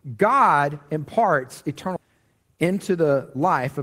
God imparts eternal into the life of